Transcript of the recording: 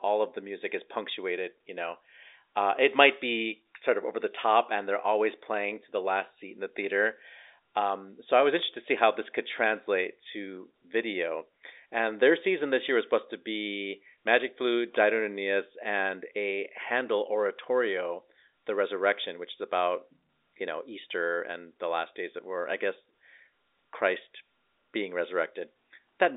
all of the music is punctuated. You know, uh, it might be sort of over the top, and they're always playing to the last seat in the theater. Um, so I was interested to see how this could translate to video. And their season this year was supposed to be Magic Flute, Dido and Aeneas, and a Handel oratorio, The Resurrection, which is about you know Easter and the last days that were, I guess, Christ being resurrected. That